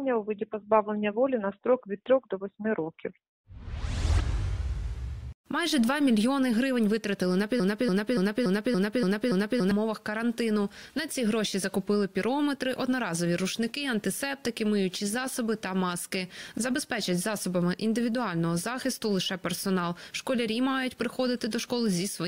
у виді позбавлення волі на строк від 3 до 8 років. Майже 2 мільйони гривень витратили на умовах карантину. На ці гроші закупили пірометри, одноразові рушники, антисептики, миючі засоби та маски. Забезпечать засобами індивідуального захисту лише персонал. Школярі мають приходити до школи зі